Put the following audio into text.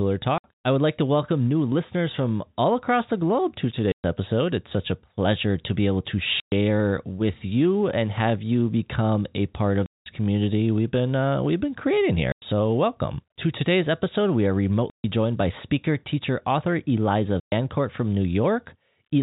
Cooler Talk. I would like to welcome new listeners from all across the globe to today's episode. It's such a pleasure to be able to share with you and have you become a part of community we've been uh, we've been creating here. So, welcome. To today's episode, we are remotely joined by speaker, teacher, author Eliza VanCort from New York.